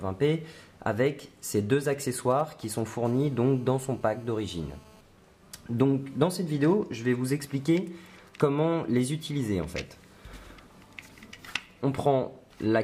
avec ces deux accessoires qui sont fournis donc dans son pack d'origine. Donc dans cette vidéo, je vais vous expliquer comment les utiliser en fait. On prend la